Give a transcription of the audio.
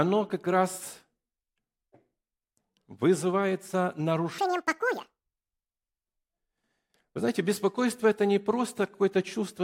оно как раз вызывается нарушением покоя. Вы знаете, беспокойство – это не просто какое-то чувство